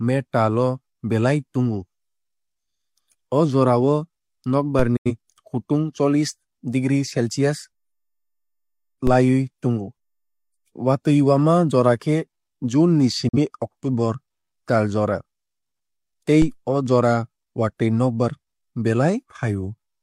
may tal o belai tungo. O jorao nokbar ni kutung chollish degree celcius laiwui tungo. Watui wama jora khe june ni simi october tal jora tei o jora watui nokbar belai fai o.